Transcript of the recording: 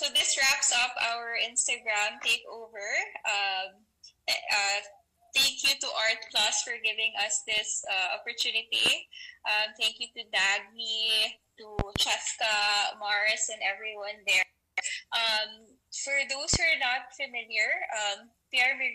So this wraps up our Instagram takeover. Um, uh, thank you to Art Plus for giving us this uh, opportunity. Um, thank you to Dagny, to Cheska, Morris, and everyone there. Um, for those who are not familiar, um, Pierre